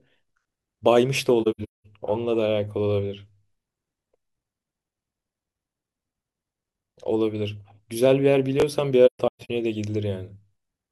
baymış da olabilir. Onunla da alakalı olabilir. Olabilir. Güzel bir yer biliyorsan bir ara tantuniye de gidilir yani.